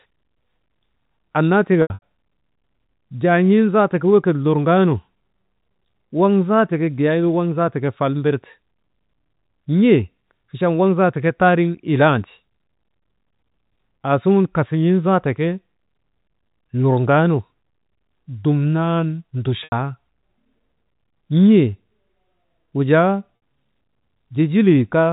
annaa tika jaan̰in zaata ke wekit lurŋaanu, waŋ zaata ke giraynu, waŋ zaata ke fal mbir te achan waŋ zaata ke taariŋ ilaandi aaasun kasin̰in zaata ke lurŋaanu dumnan nduchaa n̰e wujaa jijilii kaa